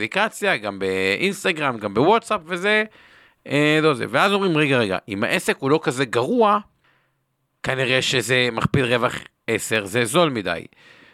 גם באינסטגרם, גם בוואטסאפ וזה, אה, לא זה. ואז אומרים, רגע, רגע, אם העסק הוא לא כזה גרוע, כנראה שזה מכפיל רווח 10, זה זול מדי.